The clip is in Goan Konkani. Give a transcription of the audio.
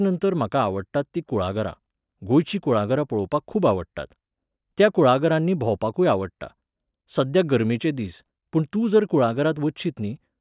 ताचेनंतर म्हाका आवडटात तीं कुळागरां. गोंयचीं कुळागरां पळोवपाक खूब आवडटात. त्या कुळागरांनी भोंवपाकूय आवडटा. सध्या गरमेचे दीस, पूण तूं जर कुळागरांत वचशीत न्ही,